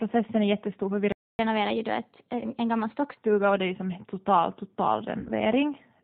processen är jättestor, för vi renoverar ju då ett, en, en gammal stockstuga och det är ju som en total, total renovering.